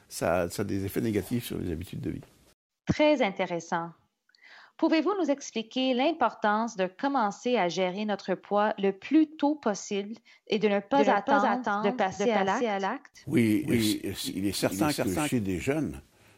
ça a des effets négatifs sur les habitudes de vie. Très intéressant. Pouvez-vous nous expliquer l'importance de commencer à gérer notre poids le plus tôt possible et de ne pas attendre de passer à l'acte? Oui, il est certain que chez des jeunes,